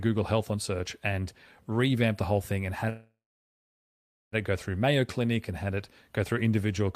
Google Health on search and revamp the whole thing and had it go through Mayo Clinic and had it go through individual